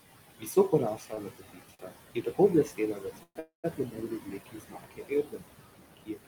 Visokorasla lepotica je tako blestela v svetlomodri obleki znamke Erdem, ki ji je pristajala